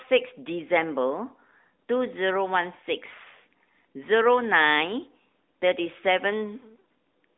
six December two zero one six zero nine third seven